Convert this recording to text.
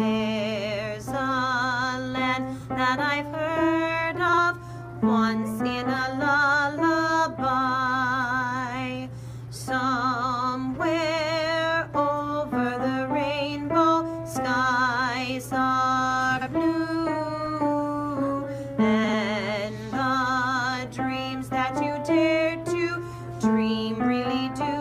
there's a land that I've heard of once in a lullaby. that you dared to dream.